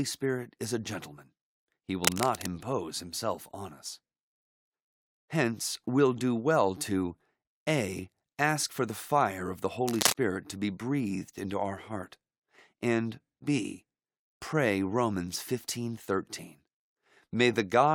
Spirit is a gentleman. He will not impose himself on us. Hence, we'll do well to A. Ask for the fire of the Holy Spirit to be breathed into our heart, and B. Pray Romans 15:13. May the God